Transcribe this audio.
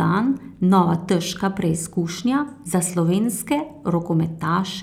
dan, nova težka preizkušnja za slovenske rokometaše